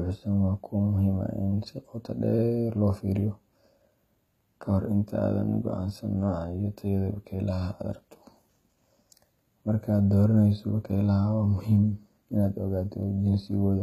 xusan waa kuwo muhiim ah in si qoto dheer loo fiiriyo ka hor inta aadan go’aansan nooca iyo tayada bakaylaha aad rabto. Marka aad dooranayso bakaylaha, waa muhiim inaad ogaato jinsigooda